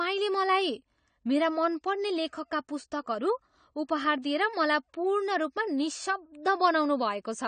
तपाईँले मलाई मेरा मनपर्ने लेखकका पुस्तकहरू उपहार दिएर मलाई पूर्ण रूपमा निशब्द बनाउनुभएको छ!